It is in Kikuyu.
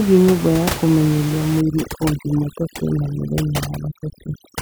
gũthiĩ nyũmba ya kũmenyeria mwĩrĩ o jumatatũ na mũthenya wa gatatũ